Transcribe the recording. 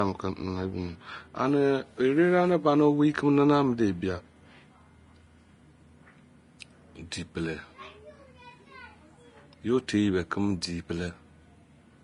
anewe are arou owekame nana boudiaa dipelle yotebo kemedipellee